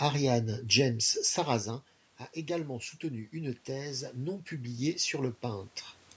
Ariane James-Sarazin a également soutenu une thèse non publiée sur le peintre.